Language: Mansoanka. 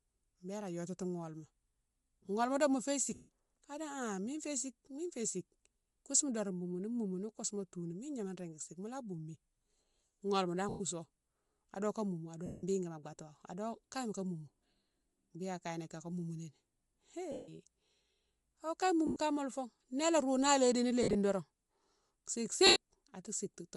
Bélé a yotati gholma- gholma do mo fiyé sike, ado ha ha mine fiyé sike mine fiyé sike kousoumi doron moumou ni- moumou ni kousouma tounou mine gnama régui sike mola boumi, gholma dane kouso ado ka moumou adounan an biguima abato, ado kaye moka moumou bine a kaye ni kaka moumou nini héhé awo kaye moumou kamalé fo nélé rouna alédini lédini doron sike- sike atou sike